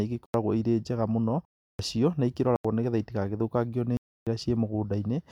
igĩkoragwo irĩ njega mũno nacio nĩ ikĩroragwo nĩ getha itagagĩkorwo igĩthũkangio nĩ iria ciĩ mũgũnda-inĩ,